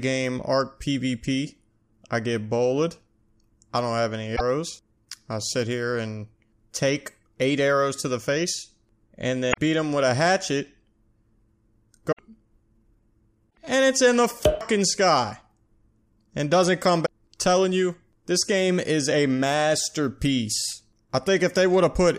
game Ark PvP. I get bowled. I don't have any arrows. I sit here and take eight arrows to the face and then beat him with a hatchet. Go and it's in the fucking sky and doesn't come Telling you, this game is a masterpiece. I think if they would have put